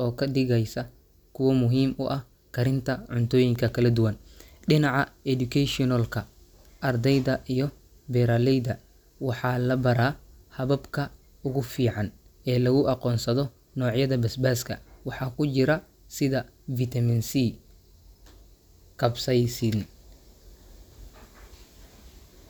oo ka dhigaysa kuwo muhiim u ah karinta cuntooyinka kala duwan. Dhinaca educational-ka, ardayda iyo beeraleyda waxaa la baraa hababka ugu fiican ee lagu aqoonsado noocyada basbaaska, waxa ku jira sida vitamin C, capsaicin